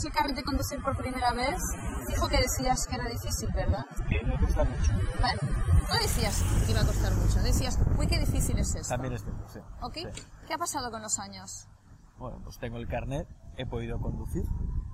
el carnet de conducir por primera vez, dijo que decías que era difícil, ¿verdad? Que iba a costar mucho. Vale. No decías que iba a costar mucho, decías, uy, qué difícil es eso! También es difícil, ¿Ok? ¿Qué ha pasado con los años? Bueno, pues tengo el carnet, he podido conducir.